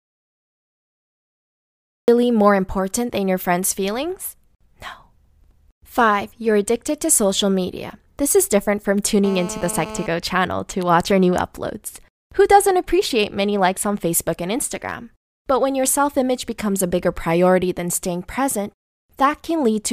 really more important than your friend's feelings? No. 5. You're addicted to social media. This is different from tuning into the Psych2Go channel to watch our new uploads. Who doesn't appreciate many likes on Facebook and Instagram? But when your self image becomes a bigger priority than staying present, that can lead to